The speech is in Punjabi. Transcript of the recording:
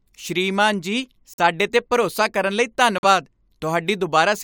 ਸ੍ਰੀਮਾਨ ਜੀ ਸਾਡੇ 'ਤੇ ਭਰੋਸਾ ਕਰਨ ਲਈ ਧੰਨਵਾਦ। ਤੁਹਾਡੀ ਦੁਬਾਰਾ